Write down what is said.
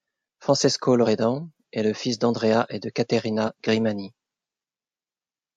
Francesco Loredan est le fils d'Andrea et de Caterina Grimani.